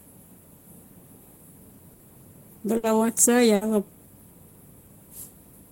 Balawa tsa iaa xap